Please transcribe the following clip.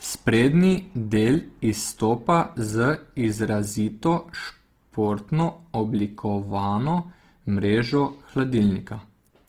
Sprednji del izstopa z izrazito športno oblikovano mrežo hladilnika.